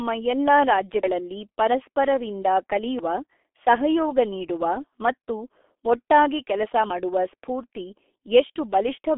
ಎಲ್ಲಾ ರಾಜ್ಯಗಳಲ್ಲಿ, ಪರಸ್ಪರರಿಂದ ಕಲಿಯುವ, ಸಹಯೋಗ ನೀಡುವ ಮತ್ತು ಒಟ್ಟಾಗಿ ಕೆಲಸ ಮಾಡುವ ಸ್ಫೂರ್ತಿ ಎಷ್ಟು